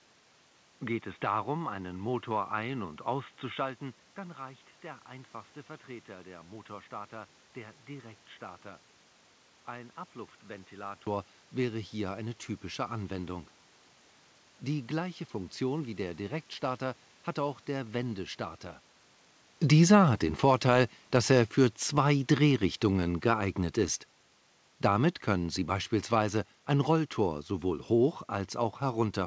Geht es darum, einen Motor ein- und auszuschalten, dann reicht der einfachste Vertreter der Motorstarter, der Direktstarter. Ein Abluftventilator wäre hier eine typische Anwendung. Die gleiche Funktion wie der Direktstarter hat auch der Wendestarter. Dieser hat den Vorteil, dass er für zwei Drehrichtungen geeignet ist. Damit können Sie beispielsweise ein Rolltor sowohl hoch als auch herunterfahren.